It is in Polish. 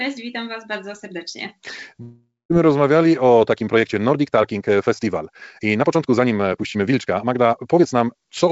Cześć, witam Was bardzo serdecznie. będziemy rozmawiali o takim projekcie Nordic Talking Festival. I na początku, zanim puścimy Wilczka, Magda, powiedz nam, co